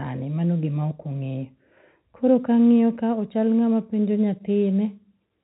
Mano gima ok ong'eyo. Koro ka ang'iyo ka to ochal ng'ama penjo nyathine